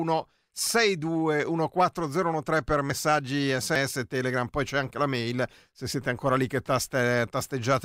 6214013 per messaggi sms telegram poi c'è anche la mail se siete ancora lì che taste, tasteggiate